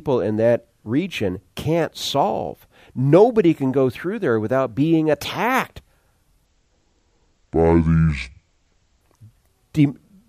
in that region can't solve. Nobody can go through there without being attacked by these de-